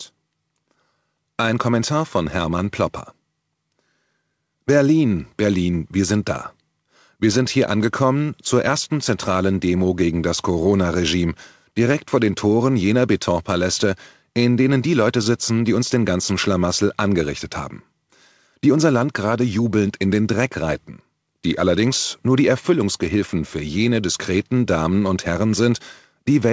Ein Kommentar von Hermann Plopper. Berlin, Berlin, wir sind da. Wir sind hier angekommen zur ersten zentralen Demo gegen das Corona-Regime, direkt vor den Toren jener Betonpaläste, in denen die Leute sitzen, die uns den ganzen Schlamassel angerichtet haben die unser Land gerade jubelnd in den Dreck reiten, die allerdings nur die Erfüllungsgehilfen für jene diskreten Damen und Herren sind, die